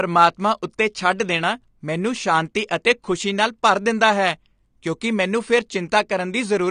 ਪ੍ਰਮਾਤਮਾ ਉੱਤੇ ਛੱਡ ਦੇਣਾ ਮੈਨੂੰ ਸ਼ਾਂਤੀ ਅਤੇ ਖ਼ੁਸ਼ੀ ਨਾਲ ਭਰ ਦਿੰਦਾ ਹੈ ਕਿਉਂਕਿ ਮੈਨੂੰ ਫਿਰ ਚਿੰਤਾ ਕਰਨ ਦੀ ਜ਼ਰੂਰਤ